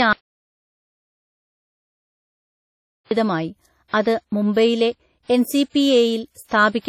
സ്ഥാപിതമായി, അത് മുംബൈയിലെ എൻസിപിഎയിൽ സ്ഥാപിക്കപ്പെട്ടു.